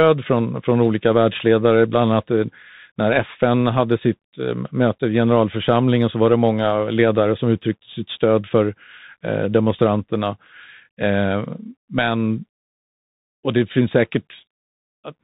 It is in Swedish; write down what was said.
stöd från, från olika världsledare, bland annat eh, när FN hade sitt möte i generalförsamlingen så var det många ledare som uttryckte sitt stöd för demonstranterna. Men, och det finns säkert